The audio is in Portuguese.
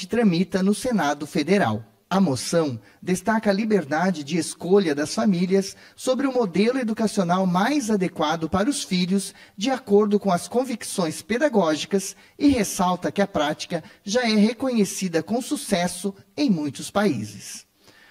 tramita no Senado Federal. A moção destaca a liberdade de escolha das famílias sobre o modelo educacional mais adequado para os filhos, de acordo com as convicções pedagógicas, e ressalta que a prática já é reconhecida com sucesso em muitos países.